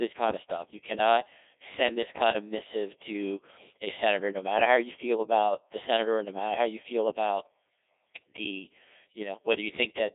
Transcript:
this kind of stuff. You cannot send this kind of missive to a senator, no matter how you feel about the senator, or no matter how you feel about the, you know, whether you think that